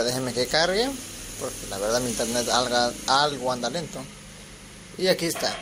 déjenme que cargue, porque la verdad mi internet algo anda lento. Y aquí está.